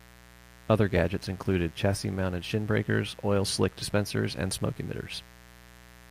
Other gadgets included chassis-mounted shinbreakers, oil slick dispensers and smoke emitters.